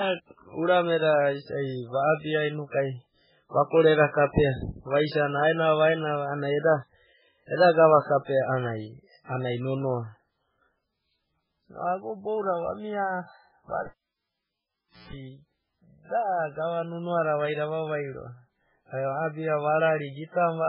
urame da isai va’abi da vakore da kapea vaisana aenava aenava a’anana eda eda gava kapea a’anana ai nonoa. Ago da boudadai vamia, da gava nonoa da vaida a’avavai roa’va. Va’abia varari gitana